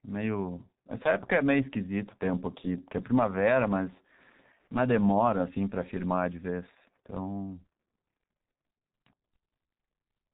meio. Essa época é meio esquisito o tempo aqui, porque é primavera, mas, mas demora, assim, pra firmar de vez. Então,